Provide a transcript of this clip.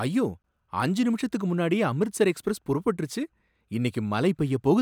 ஐயோ, அஞ்சு நிமிஷத்துக்கு முன்னாடியே அம்ரித்சர் எக்ஸ்பிரஸ் புறப்பட்டுருச்சு! இன்னிக்கு மலை பேயப் போகுது.